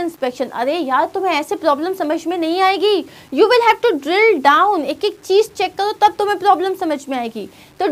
inspection अरे यार तुम्हें ऐसे प्रॉब्लम समझ में नहीं आएगी you will have to drill down एक एक चीज़ चेक करो तब तुम्हें प्रॉब्लम समझ में आएगी तो